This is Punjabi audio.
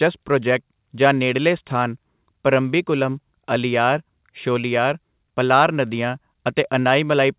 ਪ੍ਰੋਜੈਕਟ ਜਾਂ ਨੇੜਲੇ ਸਥਾਨ ਪਰੰਬੀਕੁਲਮ, ਅਲੀਯਾਰ, ਸ਼ੋਲੀਯਾਰ, ਪਲਾਰ ਨਦੀਆਂ ਅਤੇ ਅਨਾਈ-ਮਲਾਈ